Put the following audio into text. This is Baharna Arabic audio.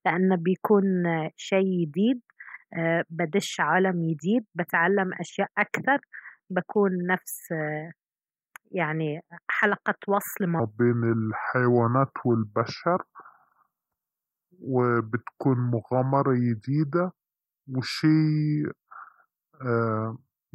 لأنه بيكون شي يديد ايه بدش عالم يديد بتعلم أشياء أكثر بكون نفس يعني حلقة وصل ما بين الحيوانات والبشر وبتكون مغامرة يديدة وشي